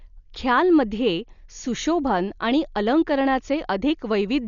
ख्यालमध्ये सुशोभन आणि अलंकरणाचे अधिक वैविध्य